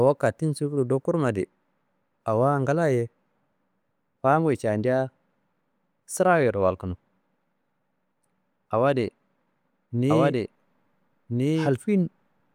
sukuru do kurmadi awa ngilaye kuwanguyi candea sirawu yerowalkuno awo adi niyi hal fin